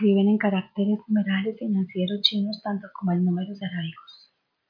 escriben en caracteres numerales financieros chinos tanto como en números arábigos.